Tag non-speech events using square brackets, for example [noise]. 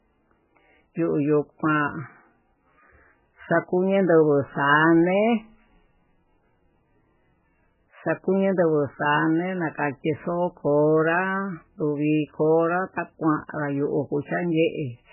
yuyu kuan xakuyu yunguu xane'e [hesitation] xakuyu kunuxane ndovii konra takuan yuu yukuchanye chí